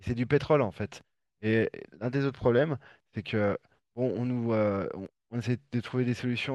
Et C'est du pétrole, en fait. Et l'un des autres problèmes, c'est que, bon, on nous, euh, on, on essaie de trouver des solutions,